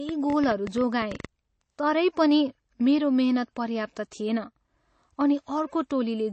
गोलहरू जोगाएँ तरै पनि, मेरो मेहनत पर्याप्त थिएन अनि अर्को टोलीले